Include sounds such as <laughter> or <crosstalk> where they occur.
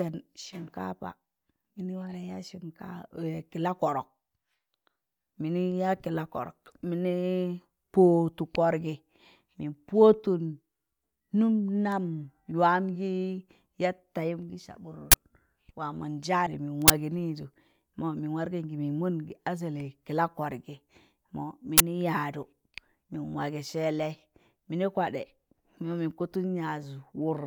<noise> shinkapai mịnị warẹ ya shinka mịnị warẹ ya <hesitation> kịla kọrọk mịnị yaa kịla kọrọk mịnị pọdtụ kọrgị mịn pọdtụm nụm nam ya gị yat tayụm gị sabụt wamọn janị pọdẹ mịn wagị nịgịzụ mọ mịn wargọị ju mịn mọngị asali kịlakọrgị mọ minị yadụ mịn wagẹ sẹẹlẹị mịnị kwadẹ mọ mịn kọtụn yaịz wụr